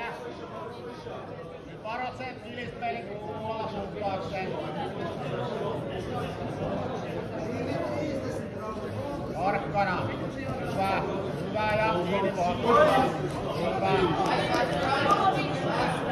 sen Nirvana. Shiva. Shivaya. Shiva.